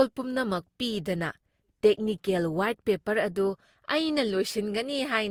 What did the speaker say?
ꯄꯨꯝꯅꯃꯛ ꯄꯤꯗꯅ technical white paper ꯑꯗꯨ ꯑꯩꯅ ꯂꯣꯏꯁꯤꯟꯒꯅꯤ ꯍꯥꯏꯅ